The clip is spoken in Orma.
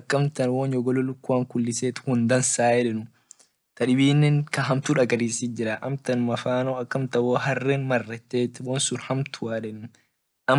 ak amtan wo nyogolo lukua kulis won dansa yeden kadibine ka hamtu dagarsisit jira ka amtan mafano wo ak amtan hare maret won sun hamtua yeden